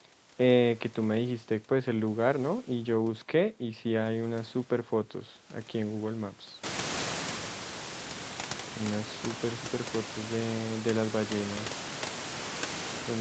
eh, que tú me dijiste pues el lugar, ¿no? Y yo busqué y sí hay unas super fotos aquí en Google Maps. Unas super, super fotos de, de las ballenas, donde